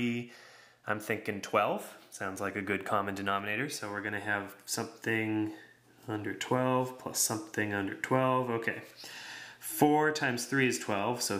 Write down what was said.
I'm thinking 12. Sounds like a good common denominator, so we're going to have something under 12 plus something under 12. Okay. 4 times 3 is 12, so